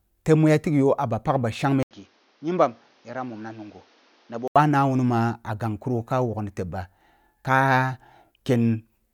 teb mu ya tig yo ah ba pag ba shangme ghi nyimbam yara momna nungho na bou ɓa nan wuni mah a gan kro ka wogir teb bu ka ken